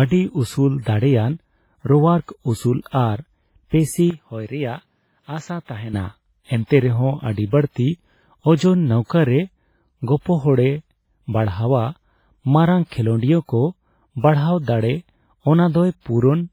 ᱟᱹᱰᱤ ᱩᱥᱩᱞᱼᱫᱟᱲᱮᱭᱟᱱ ᱨᱳᱣᱟᱨᱠᱚ ᱩᱥᱩᱞ ᱟᱨ ᱯᱮᱥᱤ ᱦᱳᱭᱨᱮᱭᱟᱜ ᱟᱥᱟ ᱛᱟᱦᱮᱸᱱᱟ, ᱮᱱᱛᱮ ᱨᱮᱦᱚᱸ ᱟᱹᱰᱤ ᱵᱟᱹᱲᱛᱤ ᱳᱡᱚᱱ ᱱᱟᱹᱣᱠᱟᱹ ᱨᱮ ᱜᱚᱯᱚᱦᱚᱲᱮ ᱵᱟᱲᱦᱟᱣᱟ, ᱢᱟᱨᱟᱝ ᱠᱷᱮᱞᱳᱰᱤᱭᱟᱹ ᱠᱚ ᱵᱟᱲᱦᱟᱣ ᱫᱟᱲᱮ ᱚᱱᱟᱫᱳᱭ ᱯᱩᱨᱚᱱ